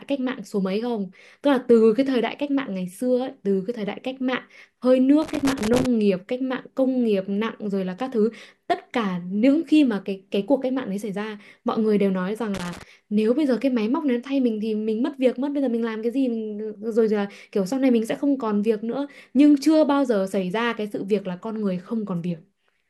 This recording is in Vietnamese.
cách mạng số mấy không? Tức là từ cái thời đại cách mạng ngày xưa ấy, từ cái thời đại cách mạng hơi nước, cách mạng nông nghiệp, cách mạng công nghiệp nặng rồi là các thứ, tất cả những khi mà cái cái cuộc cách mạng đấy xảy ra, mọi người đều nói rằng là nếu bây giờ cái máy móc này nó thay mình thì mình mất việc mất, bây giờ mình làm cái gì mình, rồi là kiểu sau này mình sẽ không còn việc nữa, nhưng chưa bao giờ xảy ra cái sự việc là con người không còn việc.